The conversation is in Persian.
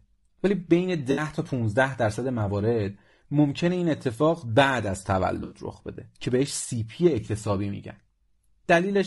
ولی بین 10 تا 15 درصد موارد ممکنه این اتفاق بعد از تولد رخ بده که بهش سیپی اکتسابی میگن دلیلش